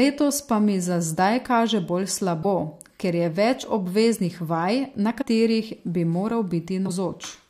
Letos pa mi za zdaj kaže bolj slabo, ker je več obveznih vaj, na katerih bi moral biti navzoč.